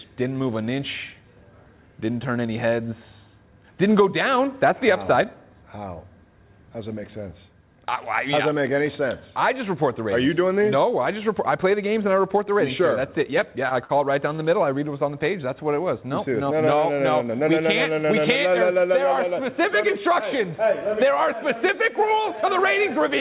didn't move an inch, didn't turn any heads, didn't go down. That's the How? upside. How? How does that make sense? I, I, does that make any sense? I just report the ratings. Are you doing these? No, I just report. I play the games and I report the ratings. sure. So that's it. Yep. Yeah. I call it right down the middle. I read what's on the page. That's what it was. No. No. No. No. No. We can't. We can't. There are specific instructions. There are specific rules to the ratings